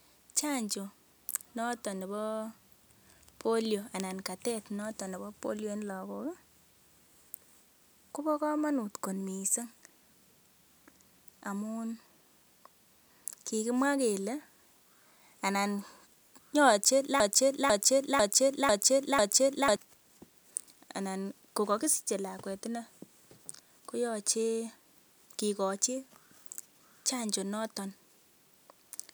Chanjo noton nebo Polio anan katet noton nebo Polio en lagok kobo komonut kot mising amun kigimwa kele, anan anan kogokisiche lakwet inei, koyoche kigochi chanjo noton